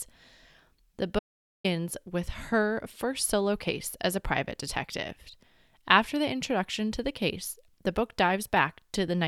The book begins with her first solo case as a private detective. After the introduction to the case, the book dives back to the